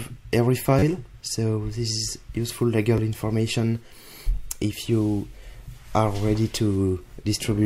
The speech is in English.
every file. So this is useful legal information if you are ready to distribute